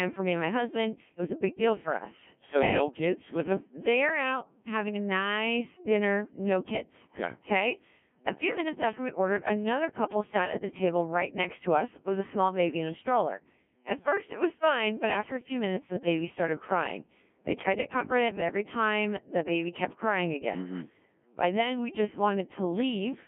for me and my husband. It was a big deal for us. So okay? no kids with them? They are out having a nice dinner, no kids. Okay. Okay. A few minutes after we ordered, another couple sat at the table right next to us with a small baby in a stroller. At first, it was fine, but after a few minutes, the baby started crying. They tried to comfort it, but every time the baby kept crying again. Mm-hmm. By then, we just wanted to leave.